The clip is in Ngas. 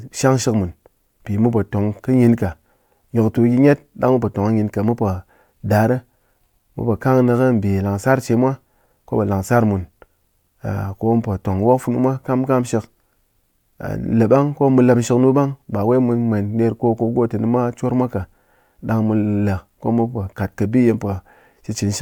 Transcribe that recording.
shangshɨk mun mpɨ mun po tong kɨ nyin ka, nyoktu gyi nyet bang mun po tong kɨ nyin ka, mun po dar, mun po kang nyi kɨ nbi lang sar ce mwa ko po lang sar mun ko mun po tong wok funu mwa kamkam shik le bang ko mu lep shik funu bang ba wai mu mwen ner go mwa cor mwa kà dang mu le ko mwa po kàt kɨ bi ye mun po shitchin shɨk